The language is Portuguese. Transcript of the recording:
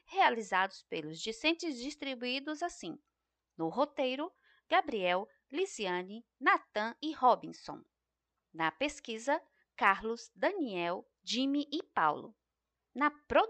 realizados pelos discentes distribuídos assim: no roteiro, Gabriel, Lisiane, Natan e Robinson. Na pesquisa, Carlos, Daniel, Jimmy e Paulo. Na